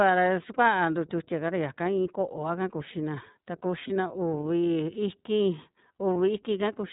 ra sukuantu tiutia'ka ra yaka iin ko'oaka kuxina, ta kuxina uvi i'ki, uvi i'kika